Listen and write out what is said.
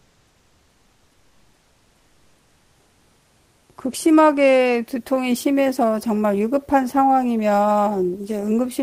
극심하게 두통이 심해서 정말 위급한 상황이면 이제 응급실로